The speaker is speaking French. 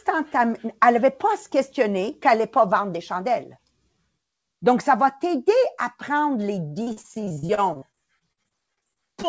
instantanément, Elle n'avait pas à se questionner qu'elle n'allait pas vendre des chandelles. Donc, ça va t'aider à prendre les décisions